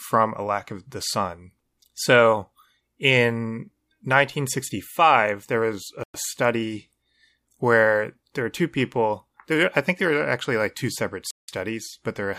from a lack of the sun. So in 1965, there was a study where there were two people. There, I think there were actually like two separate studies, but they were